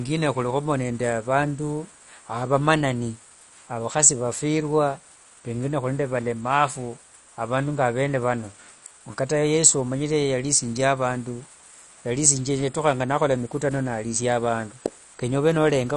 pengine khurikhomo nde avandu, avamanani avakhasi vafwirwa, pengine khuri ende valemavu, avandu ngavene vano. Kata yesu omanyire yarisingia avandu, yatukhanga nakhola mukutano narisia avandu, kenya ove norenga